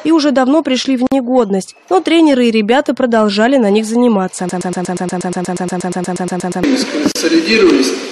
и уже давно пришли в негодность, но тренеры и ребята продолжали на них заниматься. усилиями сконсолидировались